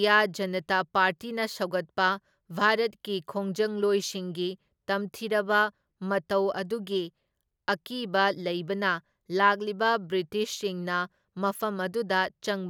ꯖꯅꯇꯥ ꯄꯥꯔꯇꯤꯅ ꯁꯧꯒꯠꯄ ꯚꯥꯔꯠꯀꯤ ꯈꯣꯡꯖꯪꯂꯣꯏꯁꯤꯡꯒꯤ ꯇꯝꯊꯤꯔꯕ ꯃꯇꯧ ꯑꯗꯨꯒꯤ ꯑꯀꯤꯕ ꯂꯩꯕꯅ ꯂꯥꯛꯂꯤꯕ ꯕ꯭ꯔꯤꯇꯤꯁꯁꯤꯡꯅ ꯃꯐꯝ ꯑꯗꯨꯗ ꯆꯪꯕ